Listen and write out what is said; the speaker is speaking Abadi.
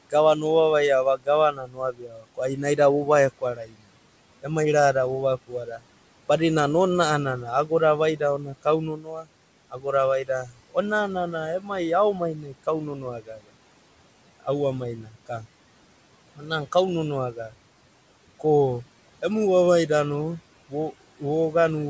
gavana ovavaia va govanana o’abia va ko ai nai da ova ekwerai mai, emai rada vo vaku’a da badinana onina a’anana ago da vaida, onina aomainai kau nonoa gaga ra. Aua main naka. ovine a’anana kau nonoa gaga ko emu vavaida no voganu